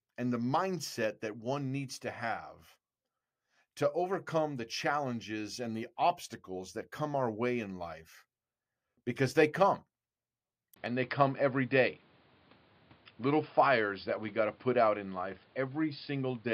and the mindset that one needs to have to overcome the challenges and the obstacles that come our way in life because they come and they come every day little fires that we got to put out in life every single